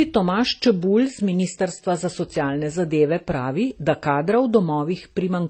Tomaž Čebulj s ministrstva za socialne zadeve pravi, da kadra v domovih